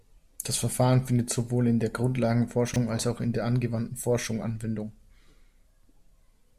Das Verfahren findet sowohl in der Grundlagenforschung als auch in der angewandten Forschung Anwendung.